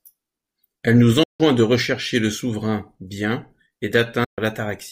Elle nous enjoint de rechercher le Souverain bien, et d'atteindre l'ataraxie.